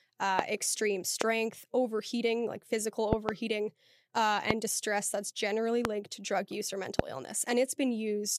uh, extreme strength, overheating, like physical overheating, uh, and distress that's generally linked to drug use or mental illness. And it's been used